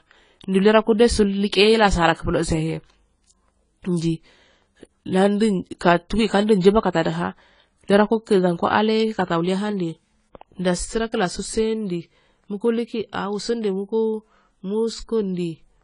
nde ceregusulgee lakusebusosee magii landukatuye kandunje makadaha ale katahule handel ndasurlalalelasandu mukulikiawisundi mukuh muskundi